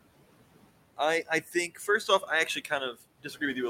I, I think first off, I actually kind of disagree with you a